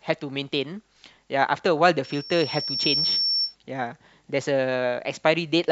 had to maintain ya after a while the filter have to change ya there's a expiry date